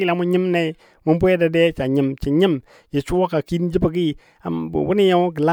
kɨlanmɔ nyimlei mʊ bwedadiyai sa nyim sən nyim jə suwaka kiin jəbɔ gɨɨ wʊnɨ gə